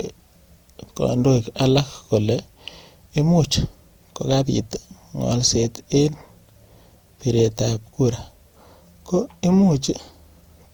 kandoik alak kole imuch kokapit ngolset eng piret ap kura ko imuch